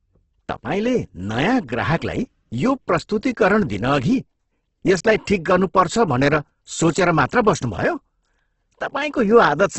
तपाईँले नयाँ ग्राहकलाई यो प्रस्तुतीकरण दिनअघि यसलाई ठिक गर्नुपर्छ भनेर सोचेर मात्र बस्नुभयो? तपाईँको यो आदतसँग